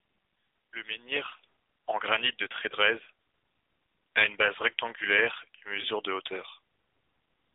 Le menhir, en granite de Trédrez, a une base rectangulaire et mesure de hauteur.